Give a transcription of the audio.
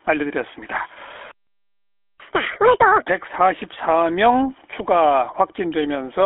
알려드렸습니다. 자, 오늘 또 144명 추가 확진되면서